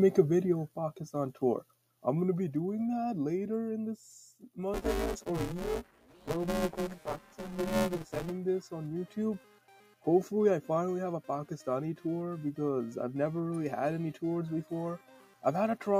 make a video of Pakistan tour. I'm going to be doing that later in this month, I guess, or year, where I'll be recording Pakistan videos and sending this on YouTube. Hopefully, I finally have a Pakistani tour because I've never really had any tours before. I've had a Toronto